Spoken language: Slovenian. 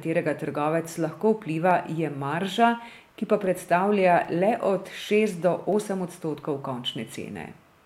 katerega trgovec lahko vpliva, je marža, ki pa predstavlja le od šest do osem odstotkov končne cene.